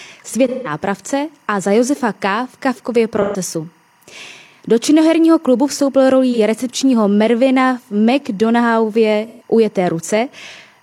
Světa nápravce a za Josefa K. v Kavkově procesu. Do činoherního klubu vstoupil roli recepčního Mervina v McDonahouvě ujeté ruce